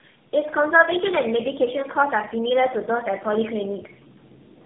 its consultation and medication cost are similar to those at polyclinics